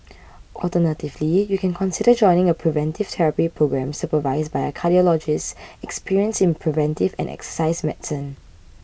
alternatively you can consider joining a preventive therapy programme supervised by a cardiologist experienced in preventive and exercise medicine